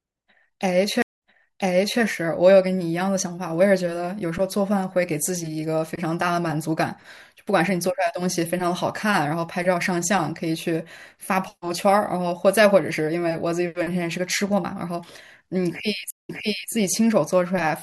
哎，确实，我有跟你一样的想法。我也是觉得，有时候做饭会给自己一个非常大的满足感，就不管是你做出来的东西非常的好看，然后拍照上相，可以去发朋友圈儿，然后或再或者是因为我自己本身也是个吃货嘛，然后你可以自己亲手做出来符